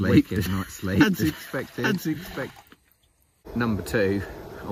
Wicked night's sleep, as expected. Number two, I'll